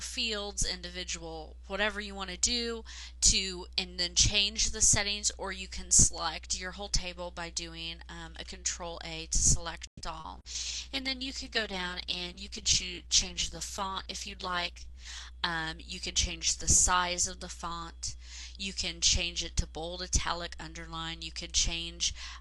fields, individual whatever you want to do to and then change the settings or you can select your whole table by doing um, a control A to select all and then you could go down and you could change the font if you'd like um, you can change the size of the font you can change it to bold italic underline you can change